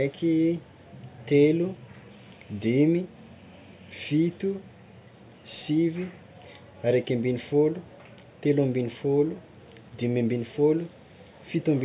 Araiky, telo, dimy, fito, sivy, araika ambin'ny fôlo, telo ambin'ny fôlo, dimy ambin'ny fôlo, fito